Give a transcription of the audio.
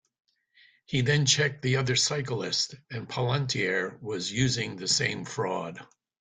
He then checked the other cyclists, and Pollentier was using the same fraud.